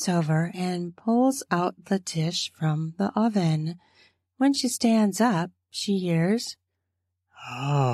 over and pulls out the dish from the oven. When she stands up, she hears, Oh,